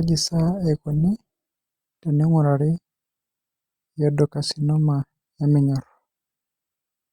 Kaji sa eikoni teneing'urari eadenocarcinoma eminyor?